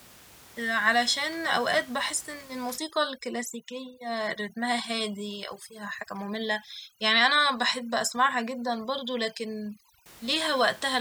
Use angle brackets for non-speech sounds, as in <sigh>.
علشان اوقات بحس ان الموسيقى الكلاسيكية رتمها هادي او فيها حاجة مملة ، يعني انا بحب اسمعها جدا برضه لكن <hesitation> ليها وقتها